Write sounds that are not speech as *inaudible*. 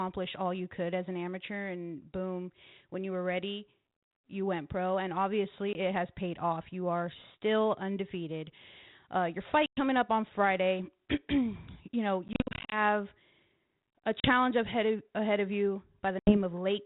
accomplished all you could as an amateur, and boom, when you were ready, you went pro, and obviously it has paid off. You are still undefeated. Uh, your fight coming up on Friday. *clears throat* you know, you have a challenge ahead of, ahead of you by the of Lake